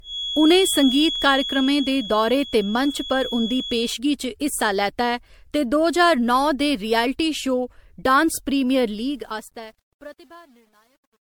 उ'नें संगीत कार्यक्रमें दे दौरे ते मंच पर उं'दी पेशगी च हिस्सा लैता ऐ ते दो ज्हार नौ दे reality show dance premier league आस्तै प्रतिभा निर्णायक दे